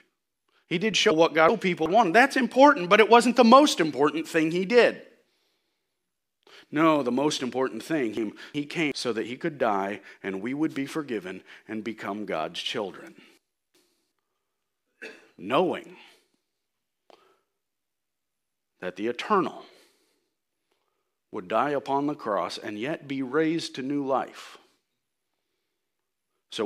He did show people what God wanted. That's important, but it wasn't the most important thing he did. No, the most important thing, he came so that he could die and we would be forgiven and become God's children. Knowing that the eternal would die upon the cross and yet be raised to new life so